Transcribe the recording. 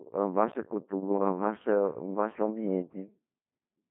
uma vasta cultura, uma vasta, um vasto ambiente.